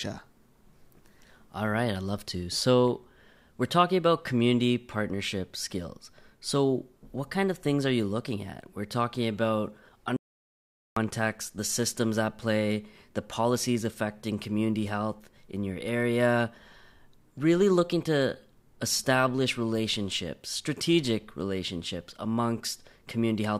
All right, I'd love to. So, we're talking about community partnership skills. So, what kind of things are you looking at? We're talking about context, the systems at play, the policies affecting community health in your area, really looking to establish relationships, strategic relationships amongst community health